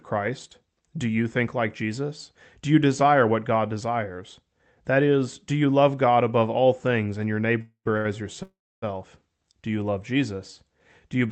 Christ? Do you think like Jesus? Do you desire what God desires? That is, do you love God above all things and your neighbor as yourself? Do you love Jesus? Do you